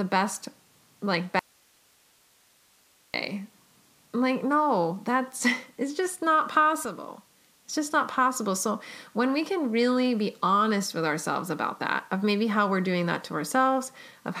best, like, day like, no, that's it's just not possible. It's just not possible. So, when we can really be honest with ourselves about that, of maybe how we're doing that to ourselves, of